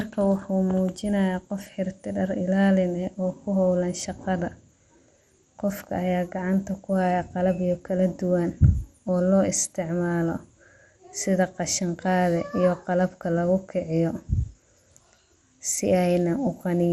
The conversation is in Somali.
wuxu mujinaya qoof xirte daar ilaalin eeh ee ku hawlan shaqadha. Qofka aya gacanta kuhaya qalaba kaladuwaan oo loo isticamalo sidha gashin qadhe iyo dabka lagu kiciyo si ayna u ganin.